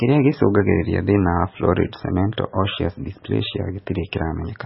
Kĩrĩa gĩcũngagĩrĩria thĩna wa florid cemento osseous dysplasia gĩtirĩ kĩramenyekana